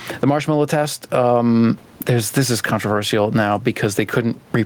the marshmallow test. Um, there's this is controversial now because they couldn't